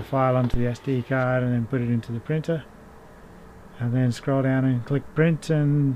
file onto the SD card and then put it into the printer and then scroll down and click print and